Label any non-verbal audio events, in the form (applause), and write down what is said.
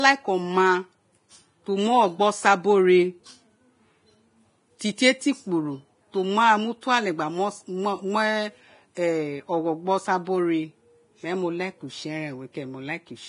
like oma ti o ka mu ọghọ gbẹ osa biri ọre ti tié ti kporo to mu ara mu to ale gba (hesitation) gba mu ọghọ gbe osa biri ore ma mo like usé eju eren wé ke ren mo like usé